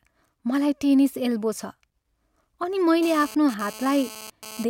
मलाई tennis elbow छ अनि मैले आफ्नो हातलाई